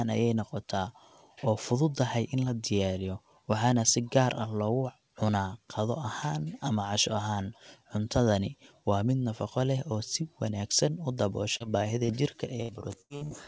ayay noqotaa oo fududahay in la diyaariyo, waxaana si gaar ah loogu cunaa qado ahaan ama casho ahaan. Cuntadani waa mid nafaqo leh oo si wanaagsan u daboosha baahida jirka ee borotiin,